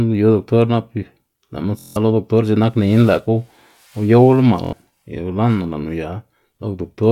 yu doktor na'p lë'ma lo doctor, x̱i'k nak niyna lë'kga uyowla ma'l y ula'ná lë'ná uya lo doctor